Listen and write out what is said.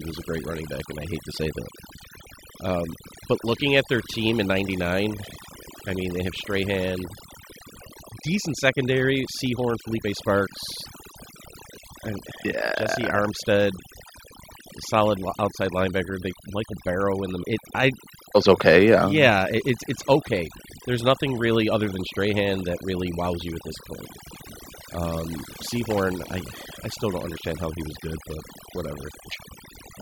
was a great running back. And I hate to say that. Um, but looking at their team in '99, I mean, they have Strahan, decent secondary, Sehorn, Phillippi Sparks, yeah. Jessie Armstead, solid outside linebacker. They Michael Barrow in the It I was okay. Yeah, yeah. It, it's it's okay. There's nothing really other than Strahan that really wows you at this point. Um, Sehorn, I I still don't understand how he was good, but whatever.